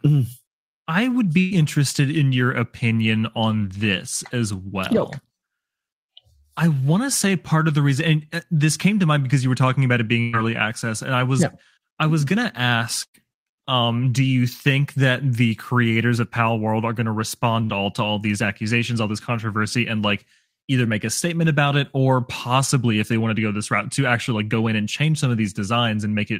mm. I would be interested in your opinion on this as well. Yo. I want to say part of the reason and uh, this came to mind because you were talking about it being early access and I was yeah. I was going to ask um, do you think that the creators of Pal World are going to respond at all to all these accusations, all this controversy and like either make a statement about it or possibly if they wanted to go this route to actually like go in and change some of these designs and make it